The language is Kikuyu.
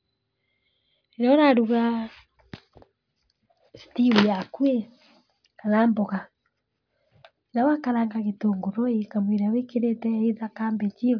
Rĩrĩa ũraruga stew yaku ĩ kana mboga, rĩrĩa wakaranga gĩtũngũrũ ĩ kamũira wĩkĩrĩte kabici